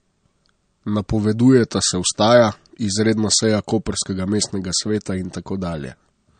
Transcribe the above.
Napovedujeta se vstaja, izredna seja koprskega mestnega sveta in tako dalje?